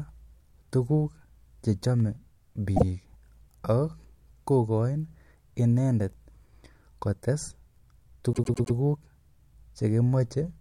tuguk che chome biik ak kogoin inendet kotes tuguk che kimoche